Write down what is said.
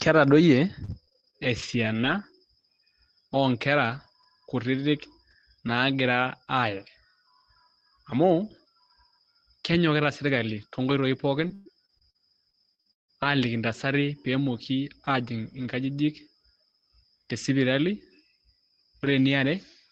Ketadoyie esiana oonkera kutitik naagira aaye amu kenyokita sirkali toonkoitoi pookin aaliki ntasati peejing' nkajijik tesipitali ore eniare